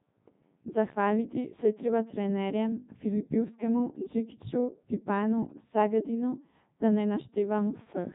Zahvaliti se je treba trenerjem, Filipovskemu, Džikiću, Pipanu, Sagadinu, da ne naštevam vseh.